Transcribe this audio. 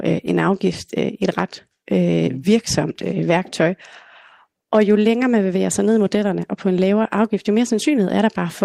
øh, en afgift øh, et ret øh, mm. virksomt øh, værktøj. Og jo længere man bevæger sig ned i modellerne og på en lavere afgift, jo mere sandsynlighed er der bare for,